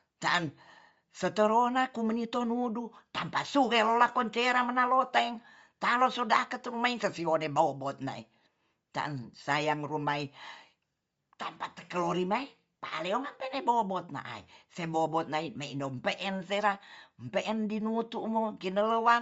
ta'n sererona kumuniton nudu tampa suhe lolakkon cera menaloteng taloso da ketu maisesilodem mou bot na'e ta'en saya rumai tanpa tekelimai pa'aleoman penembo bot na'ai sebobot nai mei dompe'en sera pe'en di nutu mo kinolowano